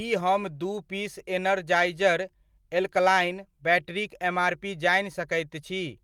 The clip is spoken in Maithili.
हम दू पीस एनरजाईज़र एल्कलाइन बैटरीक एमआरपी जानि सकैत छी ?